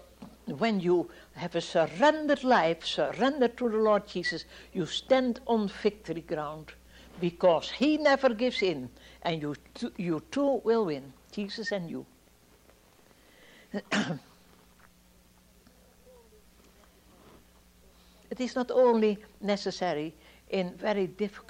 when you have a surrendered life, surrendered to the Lord Jesus, you stand on victory ground because He never gives in and you, t- you too will win, Jesus and you. it is not only necessary in very difficult